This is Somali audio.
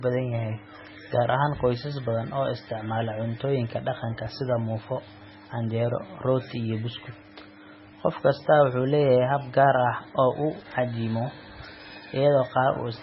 badan yahay, gaar ahaan qoysas badan oo isticmaala cuntooyinka dhaqanka sida muufo, canjeero, rooti, iyo buskud. Qof kastaa wuxuu leeyahay hab gaar ah oo uu u cajiimo, iyadoo qaar